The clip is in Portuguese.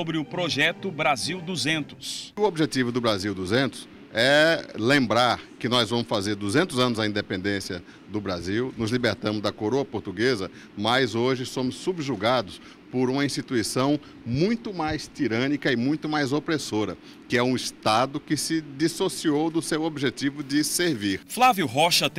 sobre o projeto Brasil 200. O objetivo do Brasil 200 é lembrar que nós vamos fazer 200 anos da independência do Brasil, nos libertamos da coroa portuguesa, mas hoje somos subjugados por uma instituição muito mais tirânica e muito mais opressora, que é um Estado que se dissociou do seu objetivo de servir. Flávio Rocha